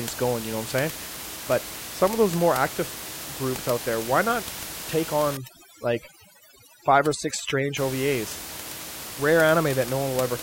things going. You know what I'm saying? But some of those more active groups out there, why not take on like five or six strange OVAs, rare anime that no one will ever